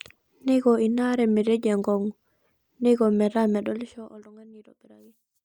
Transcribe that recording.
Neiko ina are metejia enkongu neiko metaa medolisho oltungani aitobiraki.